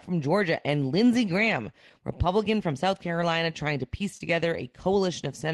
from Georgia, and Lindsey Graham, Republican from South Carolina, trying to piece together a coalition of